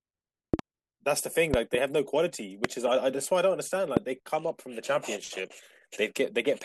that's the thing. Like they have no quality, which is I, I that's why I don't understand. Like they come up from the championship, they get they get